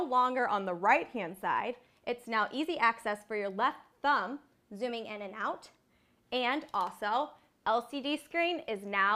longer on the right hand side. It's now easy access for your left thumb zooming in and out. And also LCD screen is now